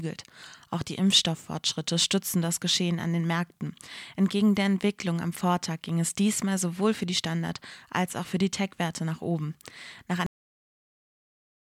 Auch die Impfstofffortschritte stützen das Geschehen an den Märkten. Entgegen der Entwicklung am Vortag ging es diesmal sowohl für die Standard- als auch für die Tech-Werte nach oben. Nach einem